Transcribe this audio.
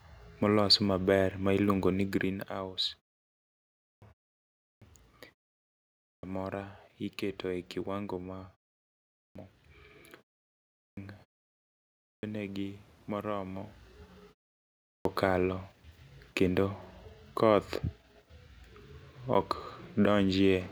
molos maber ma iluongo ni green house gimoramora iketoe kiwango ma donjone gi moromo okalo kendo koth ok donjie